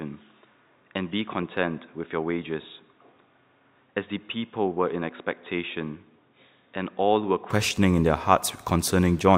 and be content with your wages. As the people were in expectation, and all were questioning in their hearts concerning John